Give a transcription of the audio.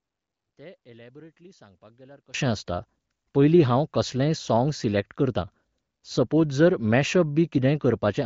तें एलेबोरेटली सांगपाक गेल्यार कशें आसता, पयली हांव कसलेंय सॉंग सिलॅक्ट करतां, सपोज जर मॅशपबी किदेंय करपाचें